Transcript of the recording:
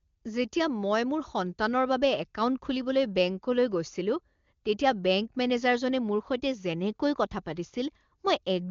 যেতিয়া মই মোৰ সন্তানৰ বাবে একাউণ্ট খুলিবলৈ বেংকলৈ গৈছিলো তেতিয়া বেংক মেনেজাৰজনে মোৰ সৈতে যেনেকৈ কথা পাতিছিল মই